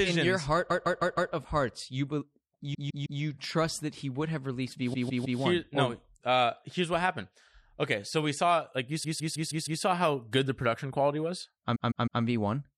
revisions. In your heart of hearts, you be- you trust that he would have released V1. Here, no, uh, here's what happened. Okay, so we saw like you saw how good the production quality was on V one.